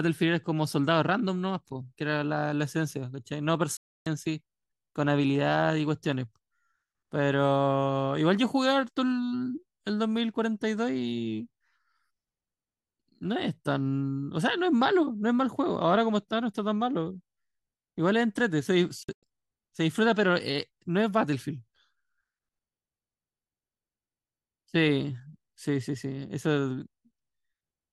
Battlefield es como soldados random nomás, po, que era la, la esencia, ¿cachai? No personajes en sí, con habilidad y cuestiones. Pero igual yo jugué harto el, el 2042 y dos y no es tan... O sea, no es malo, no es mal juego. Ahora como está, no está tan malo. Igual es entrete, se, di- se- se disfruta, pero eh, no es Battlefield. Sí, sí, sí, sí. Eso,